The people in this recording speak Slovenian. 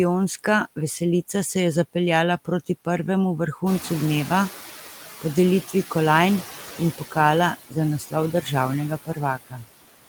Šampionska veselica se je zapeljala proti prvemu vrhuncu dneva, podelitvi kolajn in pokala za naslov državnega prvaka.